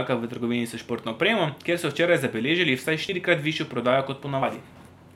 v trgovini s športno opremo, kjer so včeraj zabeležili vsaj štirikrat višjo prodajo kot po navadi.